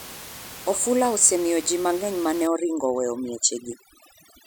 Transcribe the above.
Ofula osemiyo ji mang'eny ma noringo oweyo miechgi.